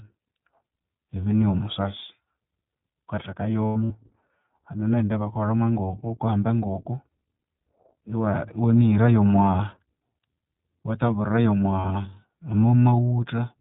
evini yomusasi wukatheka yomo, hane neyindi eyabakahulhamu enkoko. Wukahamba enkoko iwa- iwanighira yomwa iwathaburira yomwa yomwamawutha,